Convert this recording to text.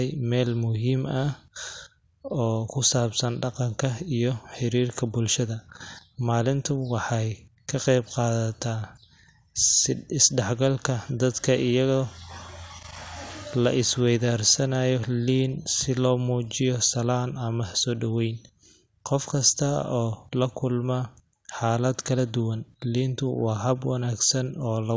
meel muhiim ah oo ku saabsan dhaqanka iyo xiriirka bulshada. Maalintu waxay ka qaybqadataa is-dhexgalka dadka, iyadoo la is weydaarsanayo liin si loo muujiyo salaam ama soo dhaweyn. Qof kasta oo la kulma xaalad kala duwan, liintu waa hab wanaagsan oo